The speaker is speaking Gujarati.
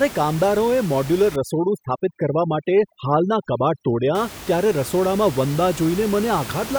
કામદારોએ મોડ્યુલર રસોડું સ્થાપિત કરવા માટે હાલનાં કબાટ તોડ્યાં, ત્યારે રસોડામાં વંદા જોઈને મને આઘાત